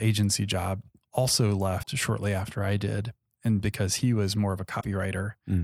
agency job, also left shortly after I did. And because he was more of a copywriter mm.